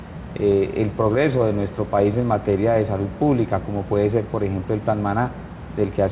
eh, el progreso de nuestro país en materia de salud pública, como puede ser, por ejemplo, el Plan Mana, del que hace